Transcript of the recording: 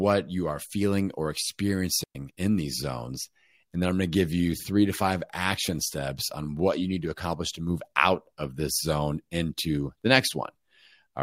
what you are feeling or experiencing in these zones. And then I'm going to give you three to five action steps on what you need to accomplish to move out of this zone into the next one. All